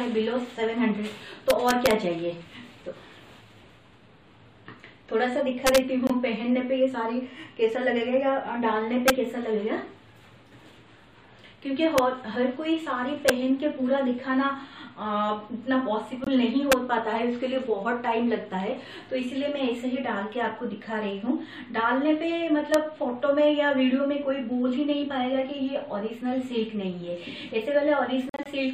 है below seven hundred तो और क्या चाहिए तो थोड़ा सा दिखा देती हूँ पहनने पे ये साड़ी कैसा लगेगा या डालने पे कैसा लगेगा क्योंकि हर कोई साड़ी पहन के पूरा दिखाना इतना पॉसिबल नहीं हो पाता है उसके लिए बहुत टाइम लगता है तो इसीलिए मैं ऐसे ही डाल के आपको दिखा रही हूँ डालने पे मतलब फ़ोटो में या वीडियो में कोई बोल ही नहीं पाएगा कि ये ओरिजिनल सिल्क नहीं है ऐसे वाले ओरिजिनल सिल्क